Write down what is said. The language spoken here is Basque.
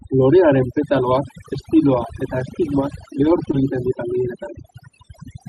Lorearen petaloak, estiloa eta estigma lehortu egiten dira gehienetan.